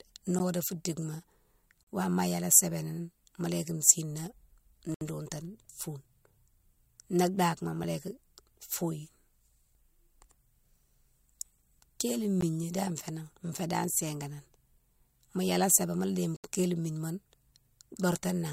nodé fou dike ma wama ayélé sébéni mo yike sina ndoutane foune, ni dakmo mola yike foyine. Kéli migna dane fénan fé dane singanan, mo yélé sébé modéye kéli migne mounne dorta nan